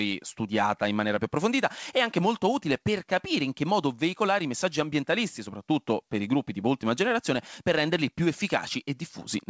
studiata in maniera più approfondita, e anche molto utile per capire in che modo veicolare i messaggi ambientalisti, soprattutto per i gruppi di ultima generazione, per renderli più efficaci e diffusi